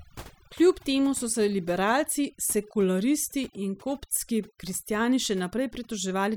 Kljub temu so se liberalci, sekularisti in koptski kristjani še naprej pritoževali